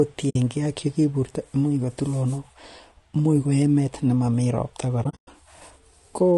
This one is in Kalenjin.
kokotiengee ak yekiburto imuch kotulonok, imuch ko emet nemomii ropta kora koo